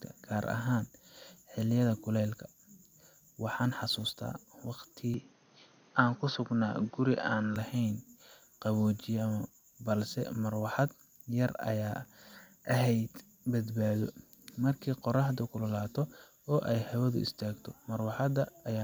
gaar ahaan xilliyada kuleylka. Waxaan xasuustaa waqti aan ku sugnaa guri aan lahayn qaboojiye, balse marawaxad yar ayaa ahayd badbaado. Markii qorraxdu kululaato oo ay hawadu istaagto, marawaxadda ayaa